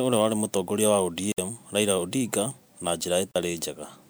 ũrĩa mũtongoria wa ODM Raila Odinga, na njĩra ĩtarĩ njega,